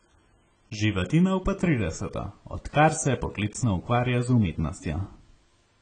Živadinov pa trideseto, odkar se poklicno ukvarja z umetnostjo.